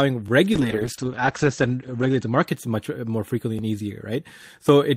allowing regulators to access and regulate the markets much more frequently and easier. Right. So it's